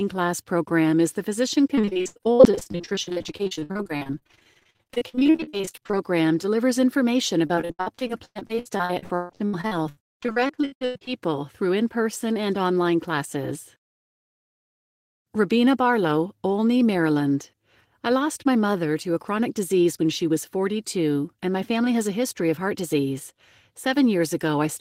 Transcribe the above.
Class program is the Physician Committee's oldest nutrition education program. The community based program delivers information about adopting a plant based diet for optimal health directly to the people through in person and online classes. Rabina Barlow, Olney, Maryland. I lost my mother to a chronic disease when she was 42, and my family has a history of heart disease. Seven years ago, I